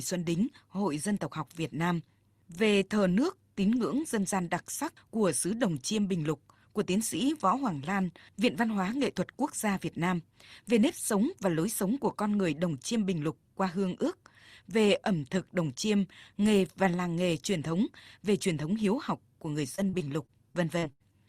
Xuân Đính, Hội Dân tộc học Việt Nam, về thờ nước tín ngưỡng dân gian đặc sắc của xứ Đồng Chiêm Bình Lục của tiến sĩ Võ Hoàng Lan, Viện Văn hóa Nghệ thuật Quốc gia Việt Nam, về nếp sống và lối sống của con người Đồng Chiêm Bình Lục qua hương ước, về ẩm thực Đồng Chiêm, nghề và làng nghề truyền thống, về truyền thống hiếu học của người dân Bình Lục, vân vân